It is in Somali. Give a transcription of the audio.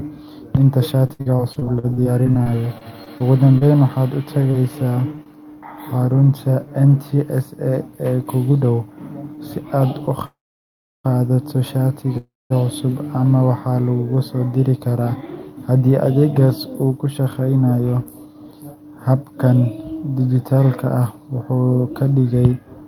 inta shatiga cusub lagudiyarinayo, ogudambeyn waxad utageysa harunta ntsa ee kukudow si aad ugadato shatiga cusub amaba waha lagugusodiri kara, hadii adegas uu kushageynayo habkan digital ah wuxu kadigey